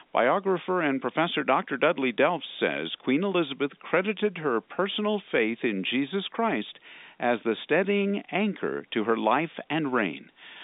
biographer and professor Dr. Dudley Delffs says Queen Elizabeth credited her personal faith in Jesus Christ as the steadying anchor to her life and reign.